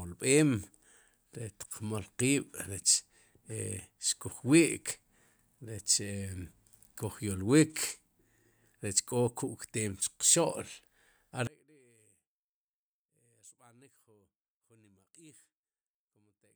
molb'eem rech tqmol qiib' rech xkuj wi'k rech xkuj yolwik rech kó ku'kteem chqxo'l are'k'ri'rb'anik ju nima q'iij kun